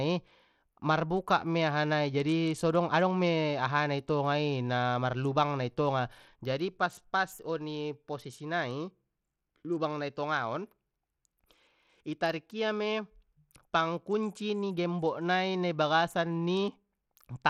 marbuka mei aha nai jadi sodong adong mei aha na i tonga i na marlubangna i tonga jadi pas pas posisi nai lubang na i tonga on itarik ia mei pangkunci ni gembok nai na i bagasan ni